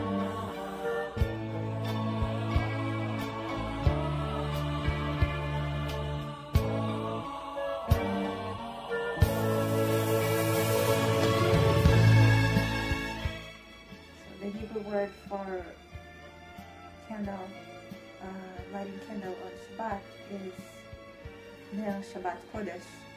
the Hebrew word for candle, uh, lighting candle on Shabbat is Ner Shabbat Kodesh